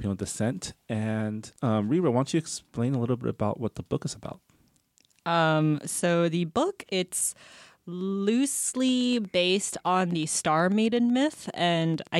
descent. And um, Reera, why don't you explain a little bit about what the book is about? Um, so the book, it's loosely based on the Star Maiden myth, and I